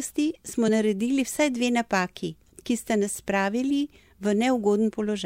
smo naredili vsaj dve napaki, ki sta nas spravili v neugoden položaj.